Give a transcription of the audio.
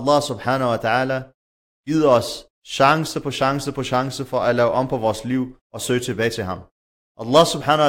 Allah subhanahu wa ta'ala givet os chance på chance på chance for at lave om på vores liv og søge tilbage til ham. Allah subhanahu